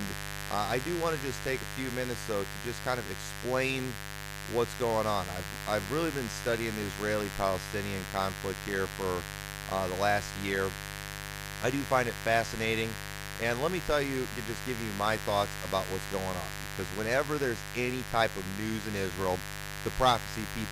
uh, I do want to just take a few minutes, though, to just kind of explain what's going on. I've, I've really been studying the Israeli Palestinian conflict here for uh, the last year. I do find it fascinating. And let me tell you, just give you my thoughts about what's going on. Because whenever there's any type of news in Israel, the prophecy people